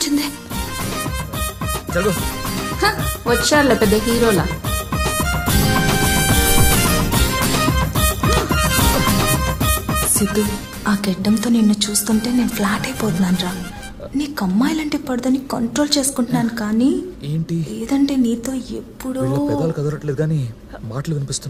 జరుగు వచ్చారులే పెద్ద హీరోలా సిద్ధు ఆ గెడ్డంతో నిన్ను చూస్తుంటే నేను ఫ్లాట్ అయిపోతున్నాను రా నీకు అమ్మాయిలంటే పడదని కంట్రోల్ చేసుకుంటున్నాను కానీ ఏంటి ఏదంటే నీతో ఎప్పుడు పెదాలు కదలట్లేదు కానీ మాటలు వినిపిస్తున్నాయి